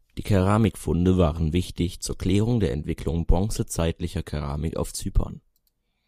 Die Keramikfunde waren wichtig zur Klärung der Entwicklung bronzezeitlicher Keramik auf Zypern.